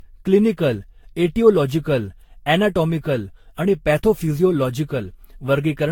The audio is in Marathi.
क्लिनिकल, एटिओलॉजिकल, ॲनॅटॉमिकल आणि पॅथोफिजियोलॉजिकल वर्गीकरणाने